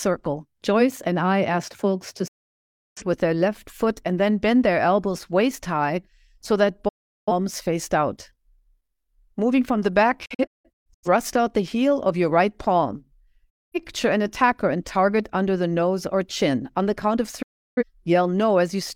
circle. Joyce and I asked folks to with their left foot and then bend their elbows waist high so that palms faced out. Moving from the back hip, thrust out the heel of your right palm. Picture an attacker and target under the nose or chin on the count of three. Yell no as you